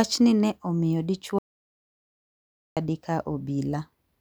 Wachni ne omiyo dichuono chadi ka obila.